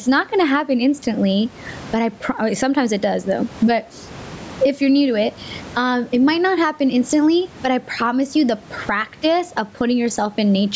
not going to happen instantly, but I pro- sometimes it does though. But if you're new to it, um, it might not happen instantly, but I promise you the practice of putting yourself in nature